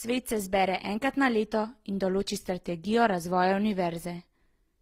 Svet se zbere enkrat na leto in določi strategijo razvoja univerze.